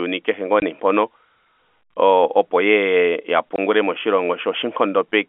kehe ngaa nee mpono. opo yeye ya pungule moshilongo sho shi nkondopeke